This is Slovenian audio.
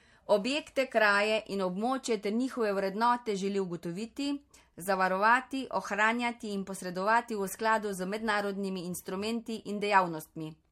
Objekte, kraje in območja ter njihove vrednote želi ugotoviti, zavarovati, ohranjati in posredovati v skladu z mednarodnimi instrumenti in dejavnostmi.